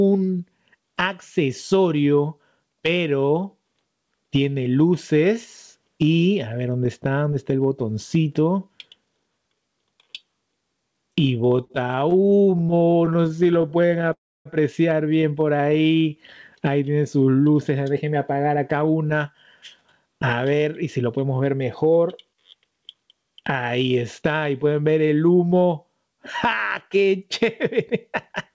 accesorio, pero tiene luces. Y a ver dónde está, dónde está el botoncito y bota humo. No sé si lo pueden apreciar bien por ahí. Ahí tiene sus luces. Déjenme apagar acá una. A ver, y si lo podemos ver mejor. Ahí está. Y pueden ver el humo. ¡Ja! ¡Qué chévere!